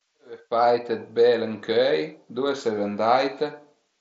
Coza l'eve fait d'bel ëncöi? Ëndura seve andait?